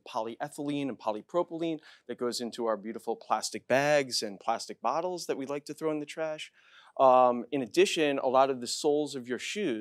polyethylene and polypropylene that goes into our beautiful plastic bags and plastic bottles that we like to throw in the trash. Um, in addition, a lot of the soles of your shoes,